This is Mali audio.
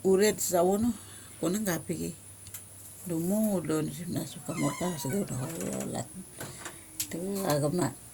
uthet sa vono da chunang ga ava pi chai da umo und dun sa nas ma kamorka sagek deva chathu alat mat ka da chavi cha chama,